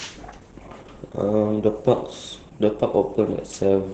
like the pay is extra ya because it's at night ya you cannot do anything weird